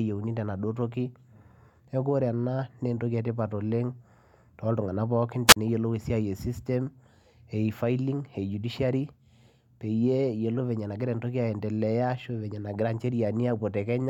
neeku oree enaa naa entokii etipat teneyilou ilntunganak esiai ee judiciary e filling system peyiee